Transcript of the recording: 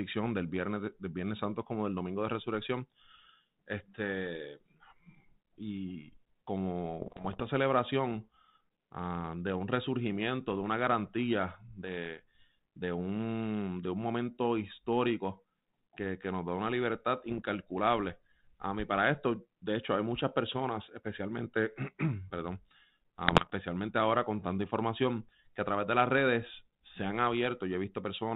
crucifixión del viernes, del viernes santo como del domingo de resurrección. Este, y como, esta celebración ah, de un resurgimiento, de una garantía, de, de, un, de un momento histórico que, nos da una libertad incalculable. A ah, mí para esto, de hecho, hay muchas personas, especialmente, perdón, ah, especialmente ahora con tanta información, que a través de las redes se han abierto, yo he visto personas